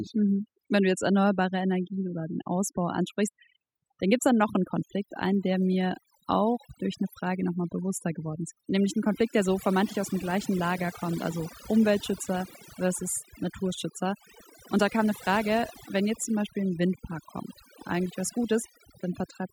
Mhm. Wenn du jetzt erneuerbare Energien oder den Ausbau ansprichst, dann gibt es dann noch einen Konflikt, einen, der mir auch durch eine Frage nochmal bewusster geworden ist. Nämlich ein Konflikt, der so vermeintlich aus dem gleichen Lager kommt, also Umweltschützer versus Naturschützer. Und da kam eine Frage, wenn jetzt zum Beispiel ein Windpark kommt, eigentlich was Gutes, dann vertreibt